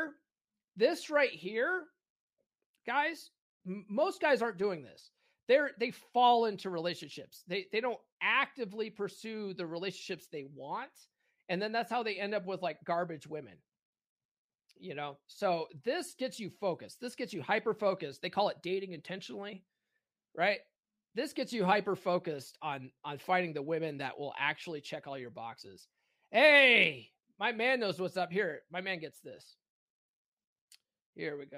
this right here, guys, m- most guys aren't doing this they're they fall into relationships. They they don't actively pursue the relationships they want. And then that's how they end up with like garbage women. You know, so this gets you focused. This gets you hyper focused. They call it dating intentionally, right? This gets you hyper focused on on finding the women that will actually check all your boxes. Hey, my man knows what's up here. My man gets this. Here we